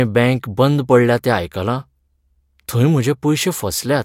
Bank बंद पडल्या तें आयकलां? थंय म्हजे पयशे फसल्यात.